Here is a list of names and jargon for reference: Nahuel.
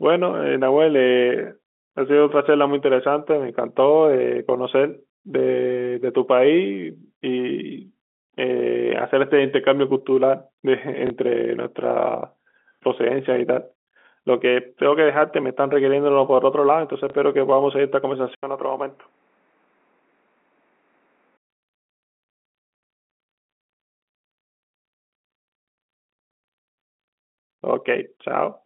Bueno, eh, Nahuel, eh, ha sido otra charla muy interesante, me encantó eh, conocer de, de tu país y eh, hacer este intercambio cultural de- entre nuestras procedencias y tal. Lo que tengo que dejarte, me están requiriéndolo por otro lado, entonces espero que podamos seguir esta conversación en otro momento. Ok, chao,